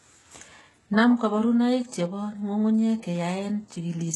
Nam kaboorunoik che bo ng'ung'unyek kayaen chigilisiet